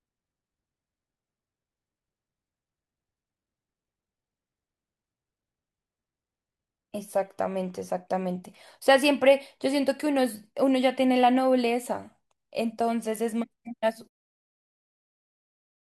Exactamente, exactamente. O sea, siempre yo siento que uno, es- uno ya tiene la nobleza, entonces es más una, una cuestión de no